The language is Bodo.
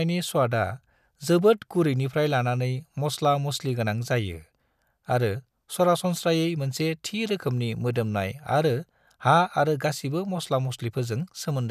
स्वादा जोबोद गुरैनिफ्राय लानानै मस्ला-मस्लिगोनां जायो, आरो सरासनस्रायै मोनसे थि रोखोमनि मोदोमनाय आरो हा आरो गासिबो मस्ला-मस्लिफोरजों